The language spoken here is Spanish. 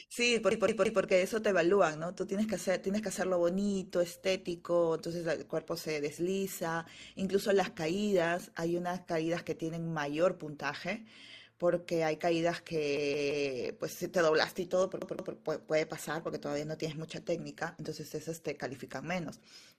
sí, porque eso te evalúan, ¿no? Tú tienes que hacer, tienes que hacerlo bonito, estético, entonces el cuerpo se desliza, incluso las caídas, hay unas caídas que tienen mayor puntaje porque hay caídas que pues si te doblaste y todo pu- pu- puede pasar porque todavía no tienes mucha técnica, entonces esas te califican menos.